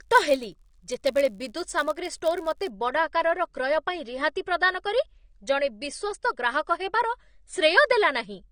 ହେଲି ଯେତେବେଳେ ବିଦ୍ୟୁତ୍ ସାମଗ୍ରୀ ଷ୍ଟୋର୍ ମୋତେ ବଡ଼ ଆକାରର କ୍ରୟ ପାଇଁ ରିହାତି ପ୍ରଦାନ କରି ଜଣେ ବିଶ୍ୱସ୍ତ ଗ୍ରାହକ ହେବାର ଶ୍ରେୟ ଦେଲା ନାହିଁ।